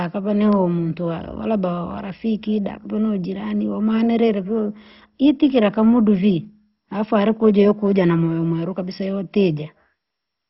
bakava niyomuntu wa labda warafiki da vuno jirani wamwanilile vo itikira kamudu vii? Afu alikuja yokuja namoyo mweru kabisa yotija,